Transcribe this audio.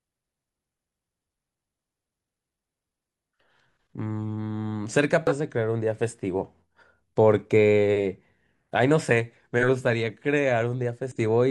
Mm, ser capaz de crear un día festivo. Porque, ay, no sé, me gustaría crear un día festivo